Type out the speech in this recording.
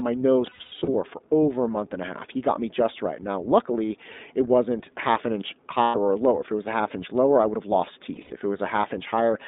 my nose was sore for over a month and a half. He got me just right. Now, luckily, it wasn't half an inch higher or lower. If it was a half inch lower, I would have lost teeth. If it was a half inch higher,